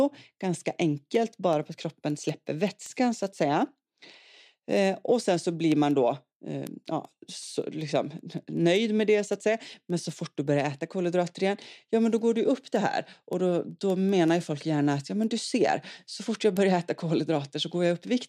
ganska enkelt bara på att kroppen släpper vätskan så att säga. Eh, och sen så blir man då Ehm, ja, så, liksom, nöjd med det så att säga. Men så fort du börjar äta kolhydrater igen, ja men då går du upp det här. Och då, då menar ju folk gärna att, ja men du ser, så fort jag börjar äta kolhydrater så går jag upp i vikt